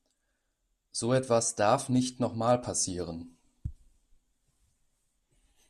So etwas darf nicht noch mal passieren.